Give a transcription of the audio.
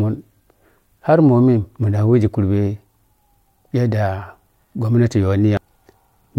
yadda gomnati yo niya